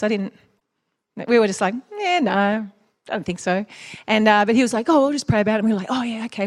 I didn't, we were just like, Yeah, no, I don't think so. And uh, but he was like, "Oh, we'll just pray about it." And we were like, "Oh yeah, okay,